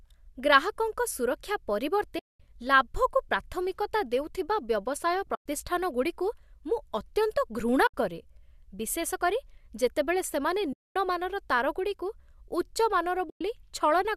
ଗ୍ରାହକଙ୍କ ସୁରକ୍ଷା ପରିବର୍ତ୍ତେ ଲାଭକୁ ପ୍ରାଥମିକତା ଦେଉଥିବା ବ୍ୟବସାୟ ପ୍ରତିଷ୍ଠାନଗୁଡ଼ିକୁ ମୁଁ ଅତ୍ୟନ୍ତ ଘୃଣା କରେ, ବିଶେଷ କରି ଯେତେବେଳେ ସେମାନେ ନିମ୍ନମାନର ତାରଗୁଡ଼ିକୁ ଉଚ୍ଚମାନର ବୋଲି ଛଳନା